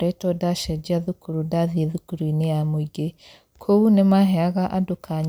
ndacenjia thukuru ndathiĩ thukuru-inĩ ya mũingĩ. Kũu nĩ maheyaga andũ kanya,